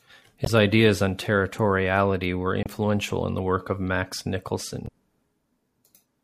His ideas on territoriality were influential in the work of Max Nicholson.